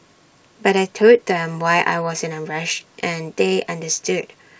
but I Told them why I was in A rush and they understood